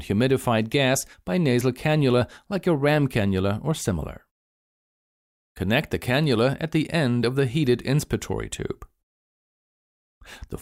humidified gas by nasal cannula like a RAM cannula or similar. Connect the cannula at the end of the heated inspiratory tube. The